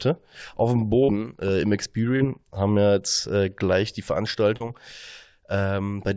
heute, auf dem Boden äh, im Experian, haben wir jetzt äh, gleich die Veranstaltung, ähm, bei